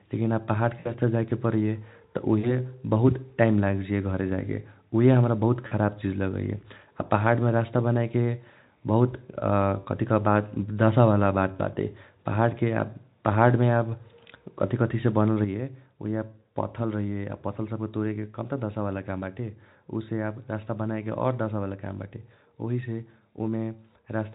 लेकिन आब पाहाडके रास्ता जाइके परैये त उइहे बहुत टाइम लाग जाइये घरे जाइके उइहे हमरा बहुत खाब चिज लगैये। आ पाहाडमे रास्ता बनाएके बहुत दासा वाला बात बाटे, पाहाडके आब पाहाडमे आब कथी कथीसे बनल रहैये उहे आब पथल रहैये आ पथल सबके तूरेके कम्ता दासा वाला काम बाटे, उसे आब रास्ता बनाएके और दासा वाला काम बाटे ओहिसे उमे रास्ता